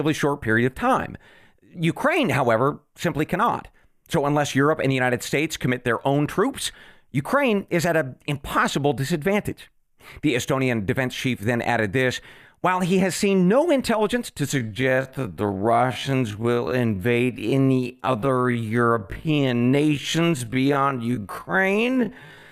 short period of time. Ukraine, however, simply cannot. So unless Europe and the United States commit their own troops, Ukraine is at an impossible disadvantage. The Estonian defense chief then added this while he has seen no intelligence to suggest that the Russians will invade any other European nations beyond Ukraine,